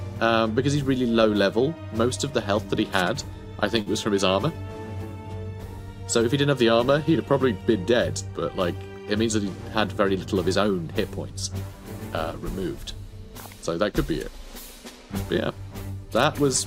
um, because he's really low level, most of the health that he had, I think, was from his armor. So if he didn't have the armor, he'd have probably been dead. But like, it means that he had very little of his own hit points uh, removed. So that could be it. But yeah, that was